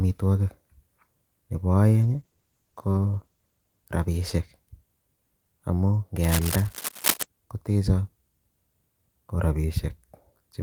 amitwokik nebo aeng ko rabishek amuu nge alnda kotecho kora rabishek